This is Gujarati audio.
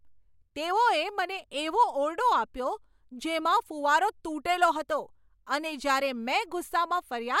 તેઓએ મને એવો ઓરડો આપ્યો જેમાં ફૂવારો તૂટેલો હતો, અને જ્યારે મેં ગુસ્સામાં ફરિયાદ